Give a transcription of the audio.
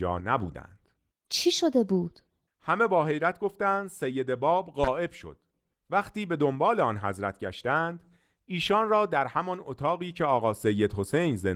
نبودند چی شده بود همه با حیرت گفتند سید باب غائب شد وقتی به دنبال آن حضرت گشتند ایشان را در همان اتاقی که آقا سید حسین